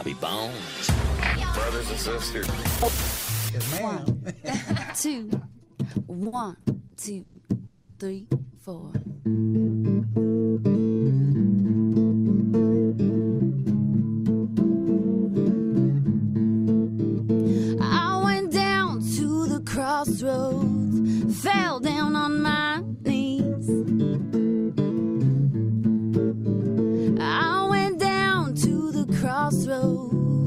Bobby Bones. Brothers and sisters. Yes, one, two, one, two, three, four. I went down to the crossroads, fell down on my knees. crossroad,